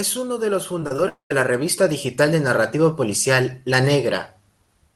Es uno de los fundadores de la revista digital de narrativa policial "La Negra".